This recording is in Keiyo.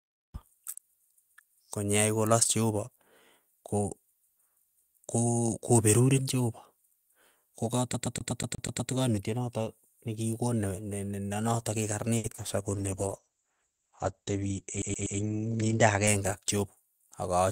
ko nyeai kolas cheopa, ko- ko- koperurin cheopa, ko katikanutiet notok nikikikonin ne- ne- ne notok kikaranit kapsa ko nepo atepi eng' myeindo akeng'e ak cheopa, akaachi